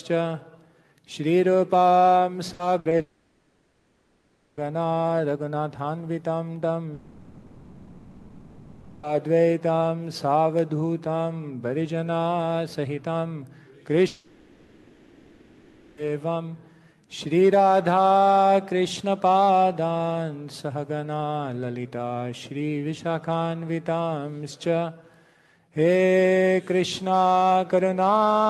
श्रीरूपां साग्रजातं सहगना रघुनाथान्वितं तं साद्वैतं सावधूतं परिजनासहितं कृष्णाचैतन्यदेवं श्रीराधाकृष्णपादान् सहगना ललिता श्रीविशाखान्वितांश्च हे कृष्णा करुणा